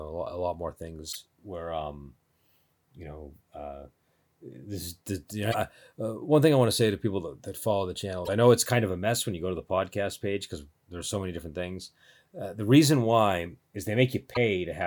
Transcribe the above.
a lot more things where um, you know. Uh, this, this you know, uh, uh, one thing I want to say to people that, that follow the channel I know it's kind of a mess when you go to the podcast page because there's so many different things. Uh, the reason why is they make you pay to have